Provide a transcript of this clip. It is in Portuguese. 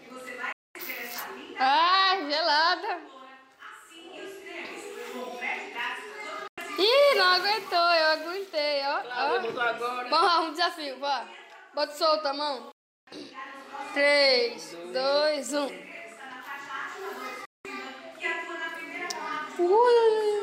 você vai receber essa linda... Ah, gelada! Assim, os prêmios Ih, não aguentou, eu aguentei, ó. Claro, ó. agora. Vamos lá, um desafio, vá. Bota solta a mão. 3, 2, 1. Ui!